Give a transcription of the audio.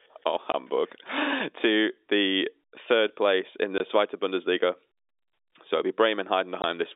oh Hamburg to the third place in the Zweite Bundesliga. So it'll be Bremen Heidenheim this